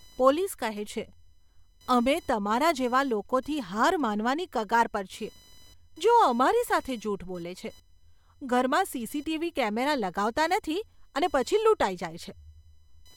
Police કહે છે, અમે તમારા જેવા લોકોથી હાર માનવાની કગાર પર છીએ, જેઓ અમારી સાથે જૂઠ બોલે છે, ઘરમાં સીસીટીવી કેમેરા લગાવતા નથી અને પછી લૂંટાઈ જાય છે.